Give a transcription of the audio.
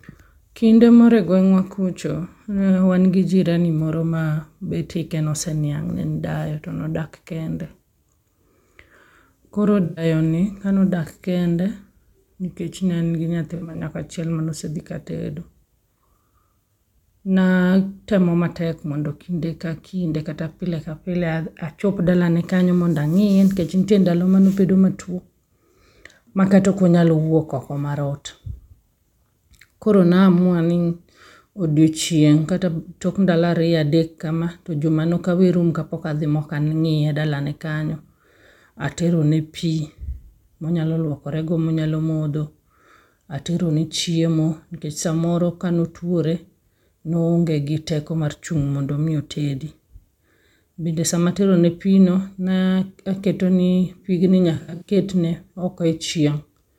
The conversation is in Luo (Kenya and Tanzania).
Kinde moro e gweng' wa kucho ne wan gi jirani moro ma bet hike oseniang' ne en dayo to nodak kende ,koro dayoni ka nodak kende nikech ne en gi nyadhi ma nyako achiel monose dhi ka tedo na temo matek mondo kinde ka kinde kendo pile ka pile a chop dalane kanyo mondo ang'iye nikech nitie ndalo manobedo matwo mataka okonyal wuok oko mar ot, koro na amua ni odiochieng' kata tok ndalo ariyo adek kama to juma no ok rum ka pok adhi ang'iye dala ne kanyo materone pii monyalo luokore go monyalo modho aterone chiemo samoro ka motuore noong'e gi teko mar chung' mondo mi otedi, bende sama atero ne pii no na keto ne pigno nyaka aket ne oko e chieng'